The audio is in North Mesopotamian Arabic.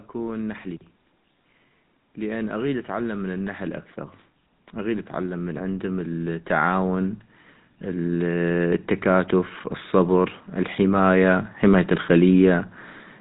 اكون نحلي - لان اغيد اتعلم من النحل اكثغ، اغيد اتعلم من عندم التعاون، التكاتف ، الصبر، الحماية ، حماية الخلية ،